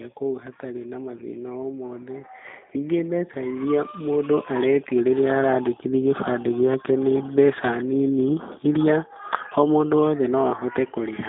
kũu hatarĩ na mathĩna o mothe. Ningĩ mbeca iria mũndũ aretio rĩrĩa arandikithia gĩbandĩ gĩake nĩ mbeca nini, iria o mũndũ wothe no ahote kũrĩha.